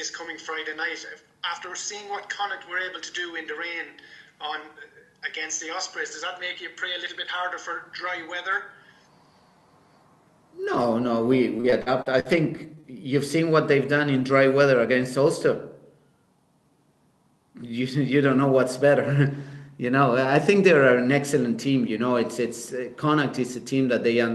this coming Friday night. After seeing what Connacht were able to do in the rain on against the Ospreys, does that make you pray a little bit harder for dry weather? No, no, we, we adapt. I think you've seen what they've done in dry weather against Ulster. You, you don't know what's better. you know, I think they're an excellent team. You know, it's it's uh, Connacht is a team that they